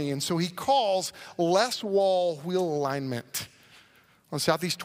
And so he calls Les Wall Wheel Alignment on Southeast